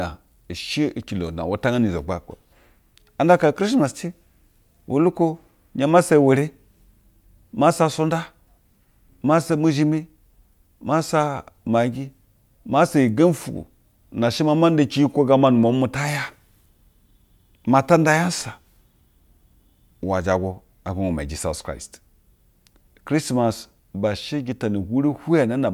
she ecilo na untangane unyizo kwpaj kpaaj a anda aka krismar ci, ohwulu ko nshe were ma sujda ma samuzhimi ma sa magi ma sa iyi gembi ufwugwo. Na she maa ma nda ciyikwo gamba nu mwamwa mu ta ya maa ta ndo unyasa, iwe thagwu agwangwama tisus kraist. Ksrimas be she jita na hwuro hweɛ naa na